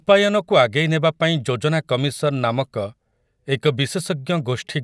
ଶିଳ୍ପାୟନକୁ ଆଗେଇ ନେବା ପାଇଁ ଯୋଜନା କମିଶନ ନାମକ ଏକ ବିଶେଷଜ୍ଞ ଗୋଷ୍ଠୀ